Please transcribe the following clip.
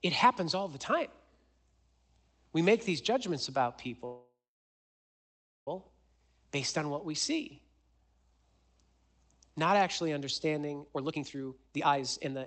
it happens all the time. We make these judgments about people based on what we see, not actually understanding or looking through the eyes and the,